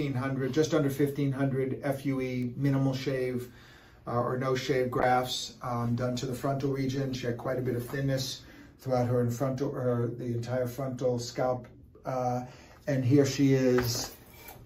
1,500, just under 1,500 FUE minimal shave uh, or no shave grafts um, done to the frontal region. She had quite a bit of thinness throughout her frontal, the entire frontal scalp. Uh, and here she is